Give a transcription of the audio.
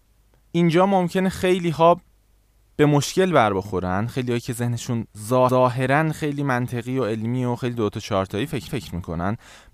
اینجا ممکنه خیلی ها به مشکل بر بخورن خیلیایی که ذهنشون ظاهرا خیلی منطقی و علمی و خیلی دوتا چارتایی فکر میکنن